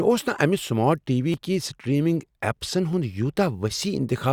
اوس نہٕ امہِ سمارٹ ٹی۔ وی كہِ سٹریمِنگ ایپسن ہُند یوتاہ وسیع انتخاب